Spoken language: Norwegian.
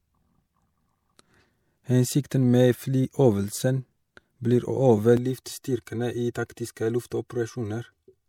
Hensikten med flyøvelsen blir å øve luftstyrkene i taktiske luftoperasjoner.